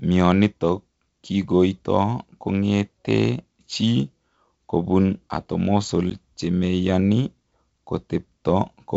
Mionitok kigoitoo kongetee chii kobuun atomosol chemeyanii koteptoo